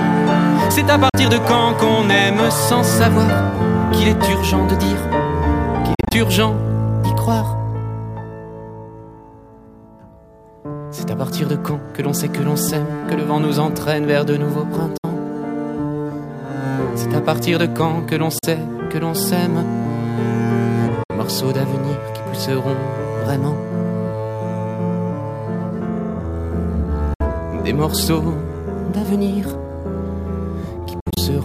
C'est à partir de quand qu'on aime sans savoir qu'il est urgent de dire, qu'il est urgent d'y croire. C'est à partir de quand que l'on sait que l'on s'aime, que le vent nous entraîne vers de nouveaux printemps. C'est à partir de quand que l'on sait que l'on s'aime, morceaux d'avenir qui pousseront vraiment. Des morceaux d'avenir qui pousseront